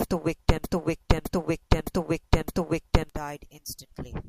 the victims, died instantly.